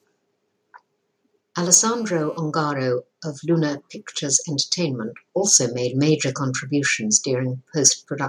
Alessandro Ongaro of Luna Pictures Entertainment also made major contributions during post